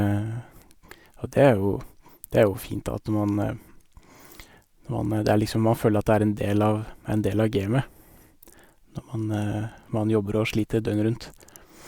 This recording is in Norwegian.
Og det er jo det er jo fint, da, at når man når man det er liksom, man føler at det er en del av en del av gamet når man man jobber og sliter døgnet rundt,